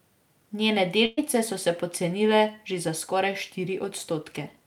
Njene delnice so se pocenile že za skoraj štiri odstotke.